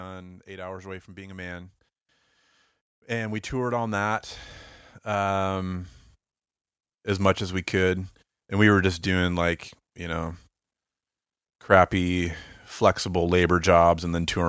done Eight Hours Away from Being a Man. And we toured on that um, as much as we could. And we were just doing like, you know, crappy flexible labor jobs and then tour.